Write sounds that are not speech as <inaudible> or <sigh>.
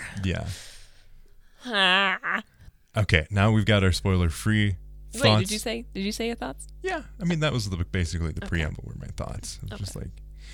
Yeah. <sighs> okay, now we've got our spoiler free. Wait, thoughts. did you say? Did you say your thoughts? Yeah, I mean that was the, basically the okay. preamble were my thoughts. Okay. Just like